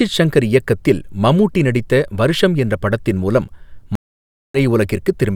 சங்கர் இயக்கத்தில் மம்முட்டி நடித்த வர்ஷம் என்ற படத்தின் மூலம் திரையுலகிற்குத்